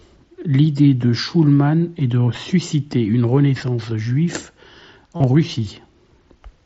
L'idée de Schulman est de susciter une renaissance juive en Russie.